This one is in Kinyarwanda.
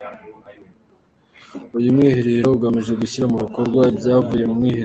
Uyu mwiherero ugamije gushyira mu bikorwa ibyavuye mu mwiherero